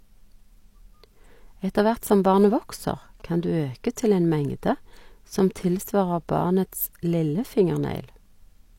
Etter hvert som barnet vokser, kan du øke til en mengde som tilsvarer barnets lillefingernegl.